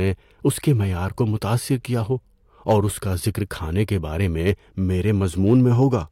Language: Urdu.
نے اس کے معیار کو متاثر کیا ہو اور اس کا ذکر کھانے کے بارے میں میرے مضمون میں ہوگا۔